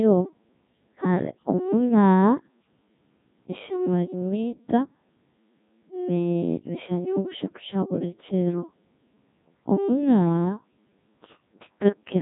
eyu, hali omunagha, esya malimita ne- nesyanyungu shethu esyabulikyiro. Omunagha thukakyiramunu